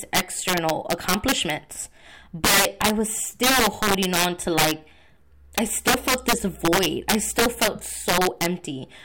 external accomplishments, but I was still holding on to like I still felt this void. I still felt so empty.